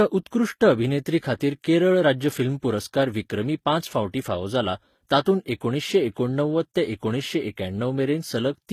उत्कृश्ट अभिनेत्री खातीर केरळ राज्य फिल्म पुरस्कार विक्रमी पांच फावटीं फावो जाला, तातूंत एकुणीसशें एकोणव्वद ते एकुणीसशें एक्याणव मेरेन सलग